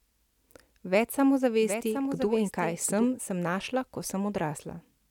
Več samozavesti, kdo in kaj sem, sem našla, ko sem odrasla.